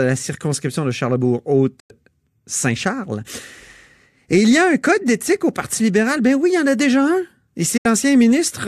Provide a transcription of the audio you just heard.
la circonscription de Charlebourg-Haute-Saint-Charles. Et il y a un code d'éthique au Parti libéral. Ben oui, il y en a déjà un. Et c'est l'ancien ministre